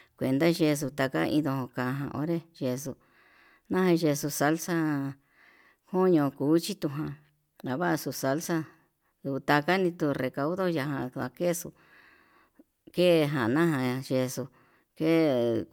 Kuenta yexuu taka indo ka'a onre ye'e yexo na yexu salsa xa'a kuño cuchituján navaxu salsa utaka uni recaudu ya'a ndakexu kejana yexo'o ke